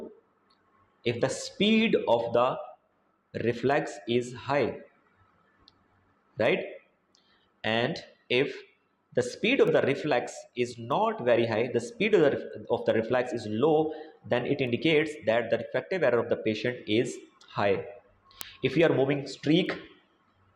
if the speed of the reflex is high right and if the speed of the reflex is not very high the speed of the, of the reflex is low then it indicates that the refractive error of the patient is high if you are moving streak